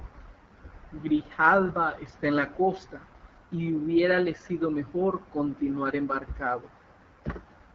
Grijalba está en la costa, y hubiérale sido mejor continuar embarcado.